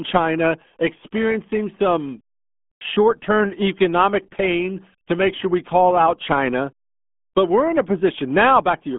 China, experiencing some short term economic pain to make sure we call out China. But we're in a position now, back to your